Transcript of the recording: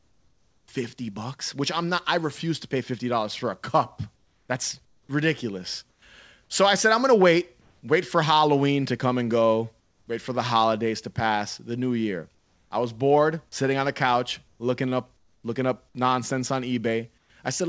50 bucks, which I'm not I refuse to pay $50 for a cup. That's ridiculous. So I said I'm going to wait, wait for Halloween to come and go, wait for the holidays to pass, the new year. I was bored, sitting on a couch, looking up looking up nonsense on eBay. I said,